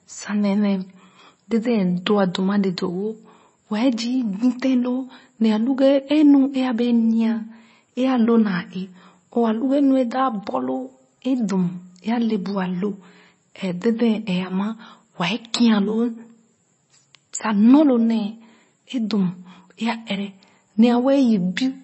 sa ne nee dèdèn do ah dum a le doo-wo wɛɛ zii gbu tèn loo ne alu ghe é nu è a wɛɛ bira nee sa a naa kɔ kaue sa ne nee dèdèn do ah dum ale doo-wo wee zii gbi tèn loo ne a lu ghe e nue nu è a bee nya ē alo naa ē or a nue ghe nu e dap aborlo ē dum d a ne bu a lo e dèdèn e ama wɛɛ kia loo sa nɔr loo nee ē drum e a ɛrɛ nee a wɛɛ yip biu